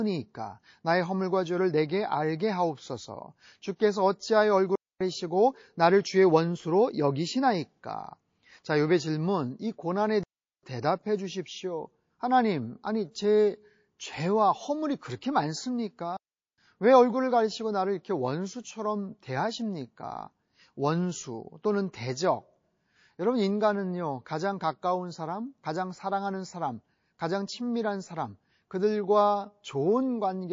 많으니까 나의 허물과 죄를 내게 알게 하옵소서 주께서 어찌하여 얼굴을 가리시고 나를 주의 원수로 여기시나이까 자 요배 질문 이 고난에 대답해 주십시오 하나님 아니 제 죄와 허물이 그렇게 많습니까? 왜 얼굴을 가리시고 나를 이렇게 원수처럼 대하십니까? 원수 또는 대적 여러분 인간은요 가장 가까운 사람, 가장 사랑하는 사람, 가장 친밀한 사람 그들과 좋은 관계를